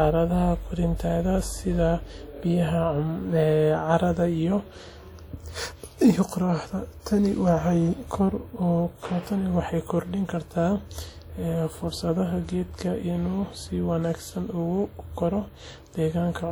xaaladaha koritaanka sida biyaha, carrada, iyo qoraxda. Tani waxay kordhin kartaa fursadda geedka inuu si wanaagsan ugu koro deegaanka cusub. Inaad naftaada ku koriso waxay kaloo kaa dhigaysaa qof si fiican u fahma dabeecadda geedka. Haddaba, doorashadu waxay ku xiran tahay wakhtigaaga, kartidaada, iyo waxa aad doonayso inaad ka gaarto.